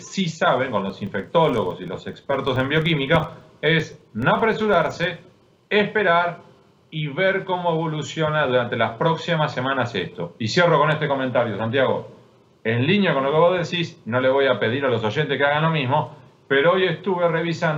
sí saben, con los infectólogos y los expertos en bioquímica, es no apresurarse, esperar y ver cómo evoluciona durante las próximas semanas esto. Y cierro con este comentario, Santiago. En línea con lo que vos decís, no le voy a pedir a los oyentes que hagan lo mismo, pero hoy estuve revisando